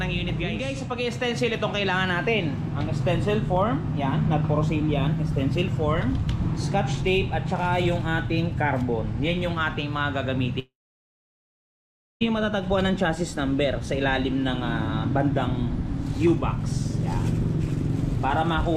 ang unit guys. Yung guys, sa pag-stencil itong kailangan natin. Ang stencil form, yan, nag nagporosil yan. Stencil form, scotch tape, at saka yung ating carbon. Yan yung ating mga gagamitin. yung matatagpuan ng chassis number sa ilalim ng uh, bandang U-box. Yan. Para makuha